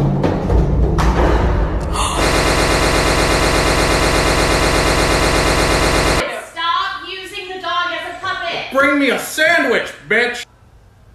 Stop using the dog as a puppet! Bring me a sandwich, bitch!